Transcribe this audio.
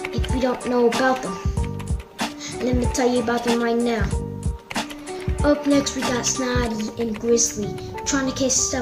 If you don't know about them, let me tell you about them right now. Up next, we got Snotty and Grizzly trying to kiss stuff